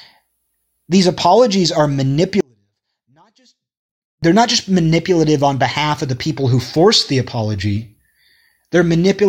these apologies are manipulative, They're not just manipulative on behalf of the people who forced the apology. They're manipulative